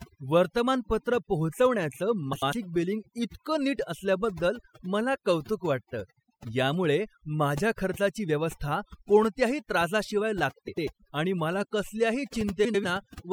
वर्तमानपत्र पोहोचवण्याचं मासिक बिलिंग इतकं नीट असल्याबद्दल मला कौतुक वाटतं. यामुळे माझ्या खर्चाची व्यवस्था कोणत्याही त्रासाशिवाय लागते आणि मला कसल्याही चिंतेविना